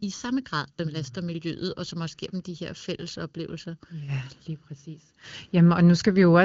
i samme grad belaster mm. miljøet, og som også giver dem de her fælles oplevelser. Ja, lige præcis. Jamen, og nu skal vi jo også